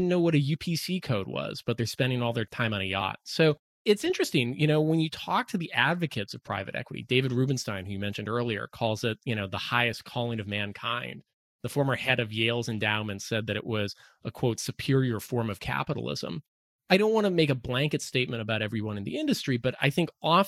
know what a UPC code was, but they're spending all their time on a yacht. So it's interesting, you know, when you talk to the advocates of private equity, David Rubenstein, who you mentioned earlier, calls it, you know, the highest calling of mankind. The former head of Yale's endowment said that it was a, quote, superior form of capitalism. I don't want to make a blanket statement about everyone in the industry, but I think